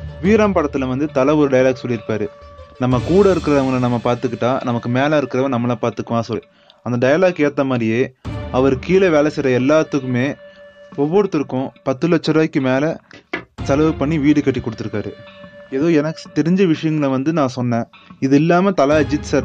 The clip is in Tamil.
வீரம் படத்தில் வந்து தலை ஒரு டைலாக் சொல்லியிருப்பார் நம்ம கூட இருக்கிறவங்கள நம்ம பார்த்துக்கிட்டா நமக்கு மேலே இருக்கிறவங்க நம்மளை பார்த்துக்குவான் சொல்லி அந்த டைலாக் ஏற்ற மாதிரியே அவர் கீழே வேலை செய்கிற எல்லாத்துக்குமே ஒவ்வொருத்தருக்கும் பத்து லட்ச ரூபாய்க்கு மேலே செலவு பண்ணி வீடு கட்டி கொடுத்துருக்காரு ஏதோ எனக்கு தெரிஞ்ச விஷயங்களை வந்து நான் சொன்னேன் இது இல்லாமல் தலா அஜித்